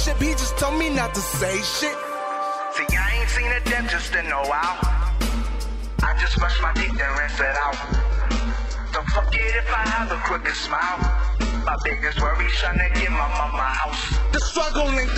he just told me not to say shit. See, I ain't seen a dentist in a while. I just brush my teeth and rinse it out. So fuck it if I have a crooked smile. My biggest worry trying to get my mama house. The struggle ain't